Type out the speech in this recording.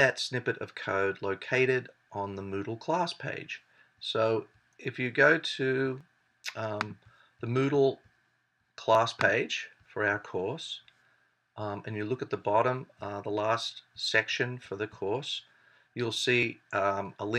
that snippet of code located on the Moodle class page. So if you go to um, the Moodle class page for our course, um, and you look at the bottom, uh, the last section for the course, you'll see um, a link